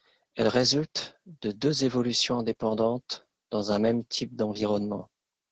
Elle résulte de deux évolutions indépendantes dans un même type d’environnement.